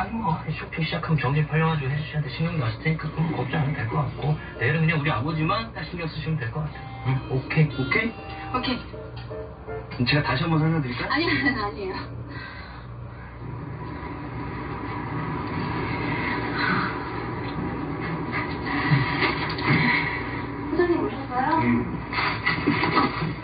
아니 뭐 쇼핑 시작하면 정신 팔려가지고 혜수씨한테 신경도 안쓸 테니까 그럼 걱정 안 해도 될것 같고 내일은 그냥 우리 아버지만 딱 신경 쓰시면 될 것 같아요 응? 오케이 오케이? 오케이. 제가 다시 한번 설명드릴까요? 아니, 아니에요. 선생님 오셨어요? 응. 음.